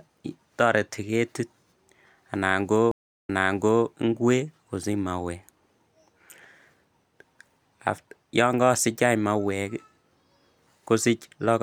toreti ketit anan ko ing'wek kosich mauek, yoon kosich any mauek kosich